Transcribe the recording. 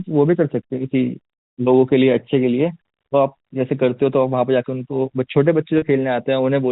वो भी कर सकते हैं कि लोगों के लिए अच्छे के लिए तो आप जैसे करते हो तो आप वहाँ पे जाकर उनको ब- छोटे बच्चे जो खेलने आते हैं उन्हें